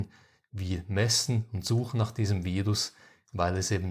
Wir messen und suchen nach diesem Virus, weil es eben eine